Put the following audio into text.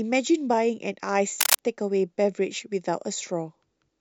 imagine buying an iced takeaway beverage without a straw